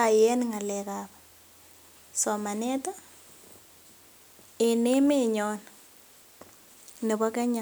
en ng'alek ab somanet en emet nyon nebo Kenya